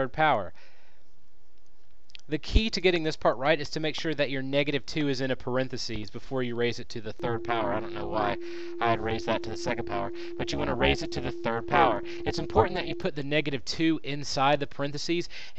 power. The key to getting this part right is to make sure that your negative 2 is in a parentheses before you raise it to the third power. I don't know why I had raised that to the second power, but you want to raise it to the third power. It's important that you put the negative 2 inside the parentheses